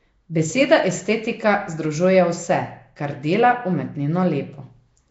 Beseda estetika združuje vse, kar dela umetnino lepo.